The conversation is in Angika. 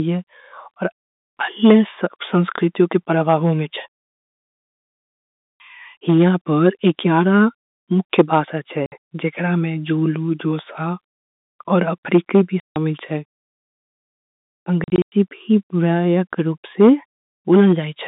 यह अंग्रेजी व्यापक। रूप से बोलल जाय छे